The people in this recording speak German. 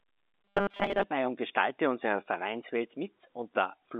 Dann sei dabei und gestalte unsere Vereinswelt mit unter